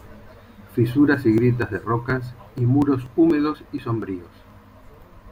Fisuras y grietas de rocas y muros húmedos y sombríos.